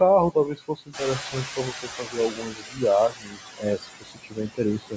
carro talvez fosse interessante para você fazer algumas viagens, eh, se você tiver interesse